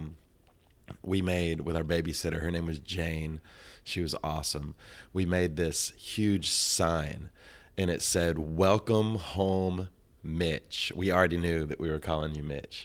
we made with our babysitter. Her name was Jane. She was awesome. We made this huge sign, and it said "Welcome home, Mitch." We already knew that we were calling you Mitch.